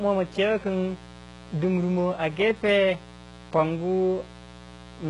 mo ma chewe kun dimbir bno a gefe pongu